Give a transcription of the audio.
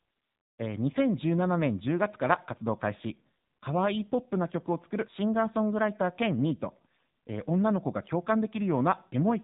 えー、2017年10月から活動開始可愛いポップな曲を作るシンガーソングライター兼ニート、えー、女の子が共感できるようなエモい